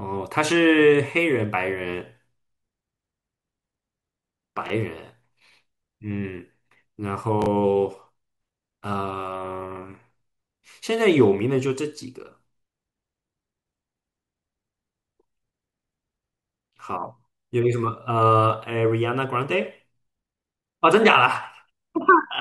哦，她是黑人、白人、白人。嗯，然后呃，现在有名的就这几个。好，有一个什么呃，Ariana Grande 哦，真假的？